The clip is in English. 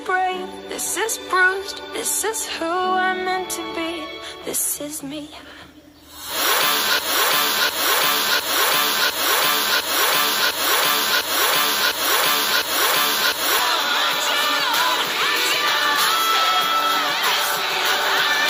brave, this is bruised, this is who I'm meant to be, this is me.